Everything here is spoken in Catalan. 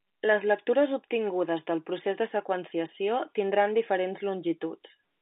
Les lectures obtingudes del procés de seqüenciació tindran diferents longituds.